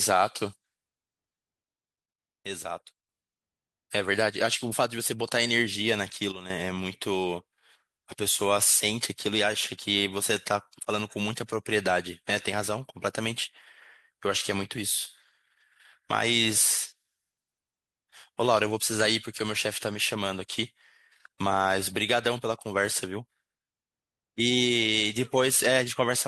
exato, exato. É verdade. Acho que o fato de você botar energia naquilo, né, é muito. A pessoa sente aquilo e acha que você tá falando com muita propriedade. É, tem razão, completamente. Eu acho que é muito isso. Mas, ô Laura, eu vou precisar ir porque o meu chefe tá me chamando aqui. Mas, brigadão pela conversa, viu? E depois, é, a gente conversa